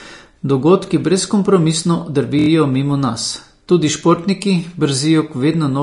Dogodki brezkompromisno drvijo mimo nas, tudi športniki brzijo k vedno